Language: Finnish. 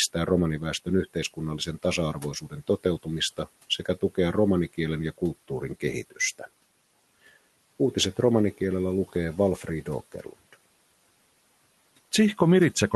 edistää romaniväestön yhteiskunnallisen tasa-arvoisuuden toteutumista sekä tukea romanikielen ja kulttuurin kehitystä. Uutiset romanikielellä lukee Valfrid Åkerlund. Tsihko miritseko